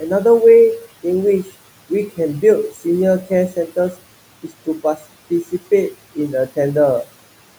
another way in which we can build senior care centres is to in a tender